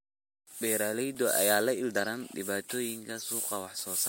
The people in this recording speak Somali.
Beeralayda ayaa la ildaran dhibaatooyinka suuqa wax soo